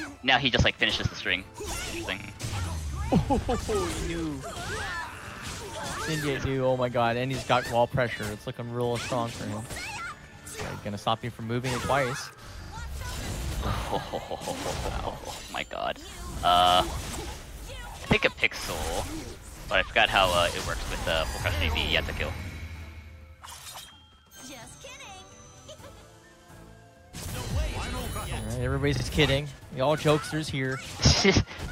now he just like finishes the string. Interesting. Oh, new. Ninja new, oh my god, and he's got wall pressure. It's looking real strong for him. Right, gonna stop you from moving it twice. Oh, oh, oh, oh, my god. Uh, I think a pixel, but I forgot how uh, it works with uh, Full Crush You have to kill. Just kidding. Right, everybody's kidding. We all jokesters here.